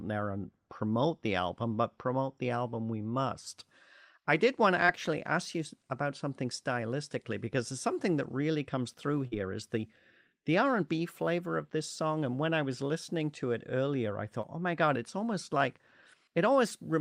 there and promote the album but promote the album we must i did want to actually ask you about something stylistically because there's something that really comes through here is the the R&B flavor of this song and when I was listening to it earlier I thought oh my god it's almost like it always